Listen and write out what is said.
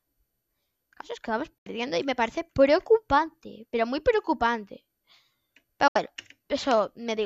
Es que vamos perdiendo y me parece preocupante, pero muy preocupante. Pero bueno, eso me da